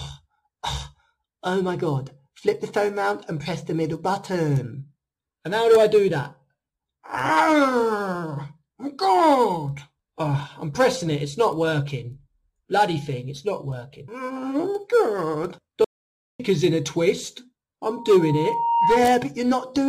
Oh, oh, oh my god. Flip the phone round and press the middle button. And how do I do that? Ah, oh my god. Oh, I'm pressing it. It's not working. Bloody thing, it's not working. Oh, God. Don't knickers in a twist. I'm doing it. Yeah, but you're not doing